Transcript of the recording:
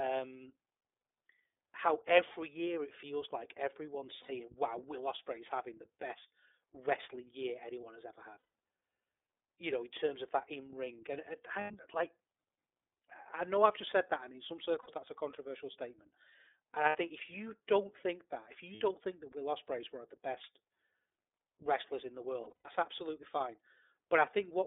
um, how every year it feels like everyone's saying, wow, Will is having the best wrestling year anyone has ever had. You know, in terms of that in ring. And, and like, I know I've just said that, and in some circles that's a controversial statement. And I think if you don't think that, if you don't think that Will Ospreay's is one of the best wrestlers in the world, that's absolutely fine. But I think what